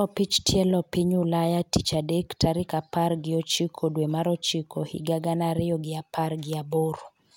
opich tielo piny Ulaya tich adek tarik apar gi ochiko dwe mar ochiko higa gana ariyo gi apar gi aboro